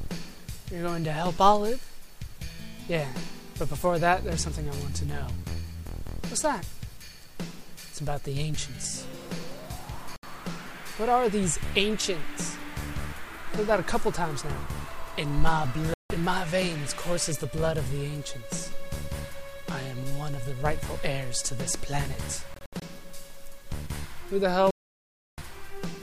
You're going to help Olive? Yeah, but before that, there's something I want to know. What's that? It's about the ancients. What are these ancients? I've heard that a couple times now. In my blood, in my veins courses the blood of the ancients. I am one of the rightful heirs to this planet. Who the hell